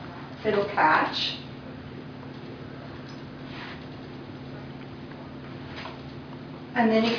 it'll catch. And then you